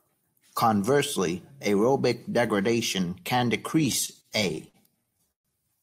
Conversely, aerobic degradation can decrease A.